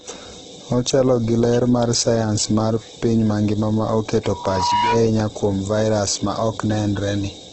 Ochalo gi ler mar sayans mar piny mangima ma oketo pachgi ahinya kuom virus ma ok nenre ni.